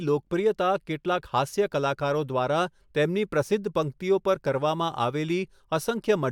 લોકપ્રિયતા કેટલાક હાસ્ય કલાકારો દ્વારા તેમની પ્રસિદ્ધ પંક્તિઓ પર કરવામાં આવેલી અસંખ્ય